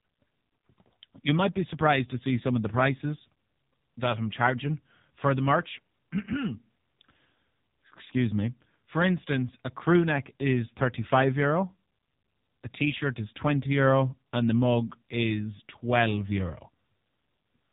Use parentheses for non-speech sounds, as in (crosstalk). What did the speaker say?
You might be surprised to see some of the prices that I'm charging for the merch. (clears throat) excuse me. For instance, a crew neck is 35 euro, a t shirt is 20 euro, and the mug is 12 euro.